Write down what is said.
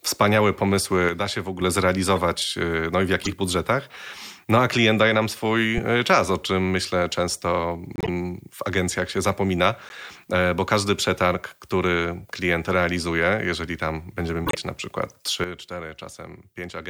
wspaniałe pomysły da się w ogóle zrealizować, e, no i w jakich budżetach. No a klient daje nam swój e, czas, o czym myślę często mm, w agencjach się zapomina, e, bo każdy przetarg, który klient realizuje, jeżeli tam będziemy mieć na przykład 3, 4, czasem 5